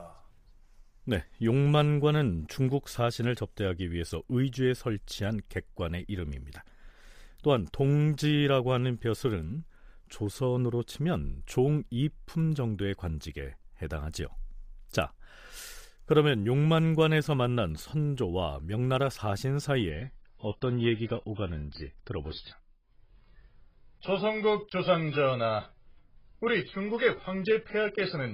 네, 용만관은 중국 사신을 접대하기 위해서 의주에 설치한 객관의 이름입니다. 또한 동지라고 하는 벼슬은 조선으로 치면 종이품 정도의 관직에 해당하지요. 자, 그러면 용만관에서 만난 선조와 명나라 사신 사이에 어떤 얘기가 오가는지 들어보시죠. 조선국 조상전하, 우리 중국의 황제 폐하께서는